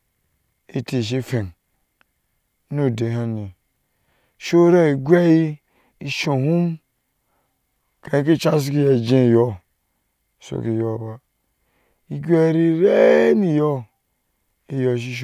iteh shi hwɛŋ nudɛhɛnai saura igwai isohom ke hake chashi ke jeh yɔɔ saukpe yɔɔ ba igwai niranuyɔɔ